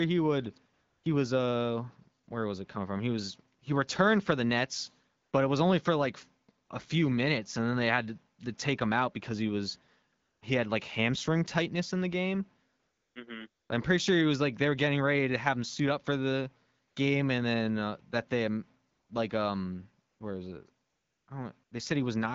he would. He was uh, where was it coming from? He was he returned for the Nets, but it was only for like a few minutes, and then they had to, to take him out because he was he had like hamstring tightness in the game. Mm-hmm. I'm pretty sure he was like they were getting ready to have him suit up for the game, and then uh, that they like um where is it? they said he was not